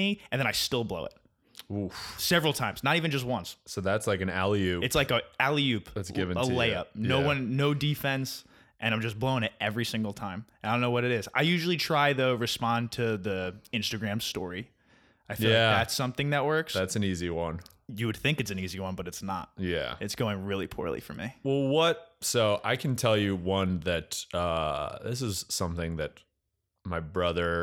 me and then I still blow it. Oof. Several times, not even just once. So that's like an alley oop. It's like a alley oop. That's given a layup. No yeah. one, no defense and I'm just blowing it every single time. I don't know what it is. I usually try though respond to the Instagram story. I feel yeah. like that's something that works. That's an easy one. You would think it's an easy one, but it's not. Yeah. It's going really poorly for me. Well, what so I can tell you one that uh this is something that my brother